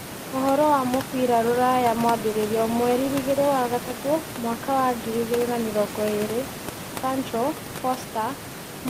Ũhoro wa mũbira rũraya mwambĩrĩrio mweri igĩrĩ wa gatatũ mwaka wa ngiri igĩrĩ na mĩrongo ĩĩrĩ: Sancho, Foster,